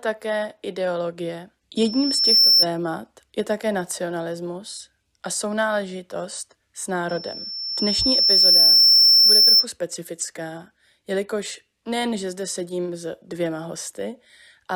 také ideologie. Jedním z těchto témat je také nacionalismus, a sounáležitost s národem. Dnešní epizoda bude trochu specifická, jelikož nejen, že zde sedím s dvěma hosty,